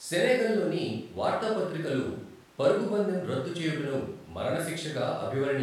సెనెగల్లోని వార్తాపత్రికలు, పరుగు పందెం రద్దు చేయుటను మరణశిక్షగా అభివర్ణించాయి.